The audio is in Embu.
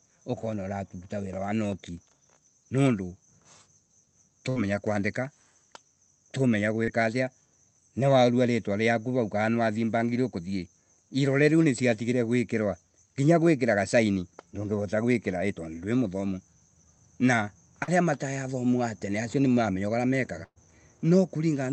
Ukona uraruta wira wa noki tondu, ti umenya kuundika, ti umenya guika atia. ni waurwa ritwa riaku vau kana niwathii bangi iria ukuthii. Irore riu niciatigirwe guikirwa. Nginya guikira gasian ndungirota guikira I tondu ndwimuthomu. Na aria mataiathomu atene acio nimmamenyaga uria mekaga. No kuringana